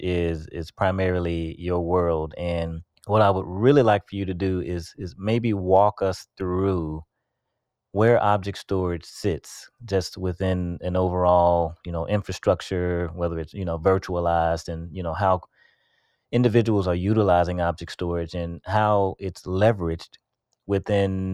is is primarily your world. And what I would really like for you to do is is maybe walk us through where object storage sits just within an overall you know infrastructure whether it's you know virtualized and you know how individuals are utilizing object storage and how it's leveraged within